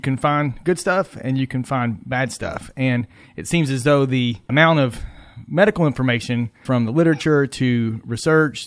can find good stuff and you can find bad stuff. And it seems as though the amount of medical information from the literature to research